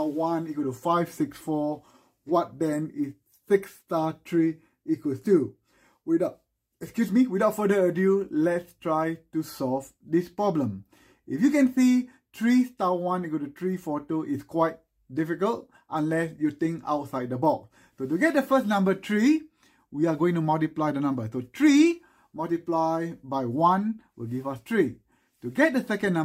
1 equal to 564. What then is 6 star 3 equals to? Without Excuse me, without further ado, let's try to solve this problem. If you can see, 3 star 1 equal to 3 4 2 is quite difficult unless you think outside the box. So to get the first number 3, we are going to multiply the number. So 3 multiplied by 1 will give us 3. To get the second